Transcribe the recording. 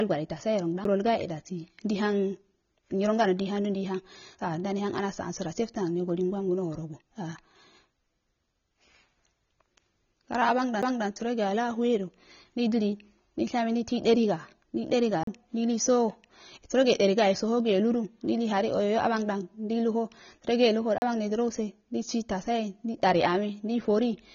gwale tasayerondah bralgayo e dasi ndeihando ndeihana ndane hang amsa ansoda saftan angngo linkuwa ngund horo gua gora abangdan sarogi aluwa huwedu ndeidili lenshame ndei toide rəga ndenəga miluiso ho sərogi yederisadu miluisi ho sərogi yederisa sohogi yeludu ndeihai oyoyo abangdang ndei luho səogi yeludu abamage drause ndeisi tasaye ndei dani arme ndeitori